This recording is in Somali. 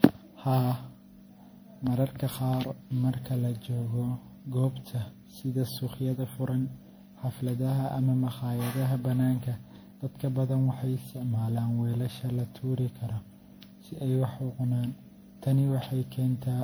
Haa, mararka qaar marka la joogo goobta sida suuqyada furan, xafladaha ama maqaayadaha banaanka, dad badan waxay isticmaalaan weelasha la tuuri karo si ay wax u cunaan. Tani waxay keentaa